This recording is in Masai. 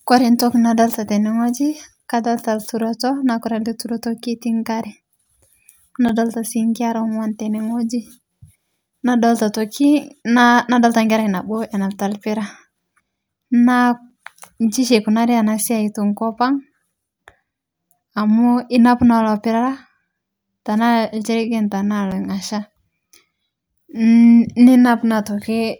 Kore ntoki nadolita teneng'oji kadolita lturoto naa kore ale turoto ketii nkare, nadolita sii nkera ongw'an tene ng'oji, nadolita atoki nna nadolita nkerai nabo enapita lpira. Naa inchi sii eikunarie ana siai tenkopang' amu inapu naa ilo piraa tanaa lcheirgen tanaa loing'asha. Nninapu naa atoki